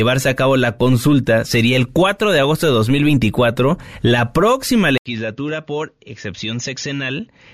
llevarse a cabo la consulta sería el 4 de agosto de 2024. La próxima legislatura, por excepción sexenal,